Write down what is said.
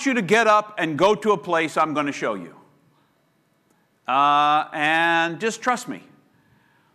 you to get up and go to a place I'm going to show you. Uh, and just trust me.